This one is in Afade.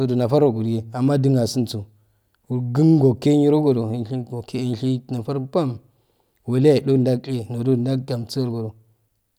do natar noku jiga amma jin asunso uragin okkenirogojo inshego ke inshe nafar bam woteye ido ju jalche notaju jaggamsu aigo jo uru